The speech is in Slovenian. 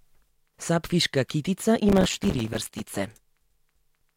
Sapfiška kitica ima štiri vrstice.